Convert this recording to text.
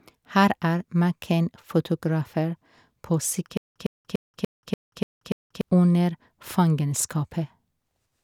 Her er McCain fotografert på sykehuset under fangenskapet.